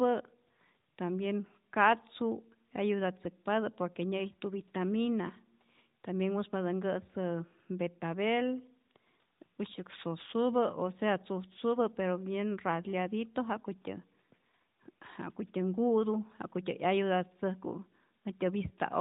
tambien katzu 'yayutatzäkpatä por que nyä'ijtu vitamina, tambien muspatä nkä'sä betabel, usyäk sosupä o tzujtzupä pero bien raleadito ja'kutyä ja'kutyä nku'tu ja'kutyä 'yayutatzäjku äjtyä vista'ojmä.